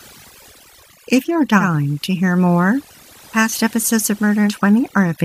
If you're dying to hear more, past episodes of Murder in 20 are